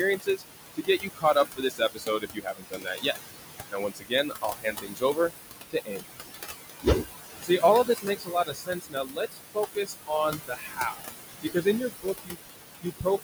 experiences to get you caught up for this episode if you haven't done that yet. Now, once again, I'll hand things over to Andrew. See, all of this makes a lot of sense. Now, let's focus on the how, because in your book, you you profile